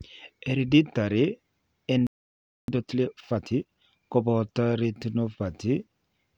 Hereditary endotheliopathy koboto retinopathy,